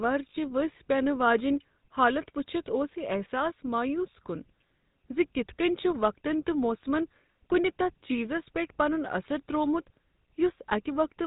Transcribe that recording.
دیوارٕچہِ ؤسۍ پٮ۪نہٕ واجیٚنۍ حالت وٕچھِتھ اوس یہ احساس مایوٗس کُن ز کتھ کٔنۍ چھُ وقتن تہٕ موسمن کنہٕ تتھ چیزس پیٹھ پنن اثر تروومت یُس اکہ وقتہٕ